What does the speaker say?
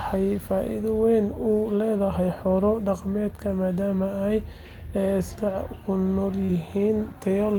waxay faa’iido weyn u leedahay xoolo dhaqatada maadaama ay siinayso quud joogto ah oo tayo